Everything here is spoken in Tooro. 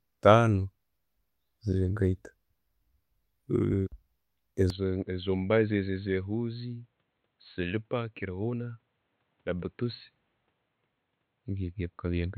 ezenkaito. Ezo mubaazi, ezo huzi, slipper kirowuna, na boots nibyebyo.